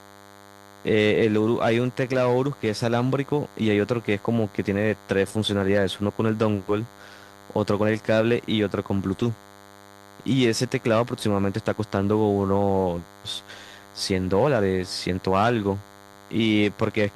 eh, el Horus, hay un teclado Horus que es alámbrico y hay otro que es como que tiene tres funcionalidades: uno con el dongle, otro con el cable y otro con Bluetooth. Y ese teclado aproximadamente está costando unos 100 dólares, ciento algo. Y porque es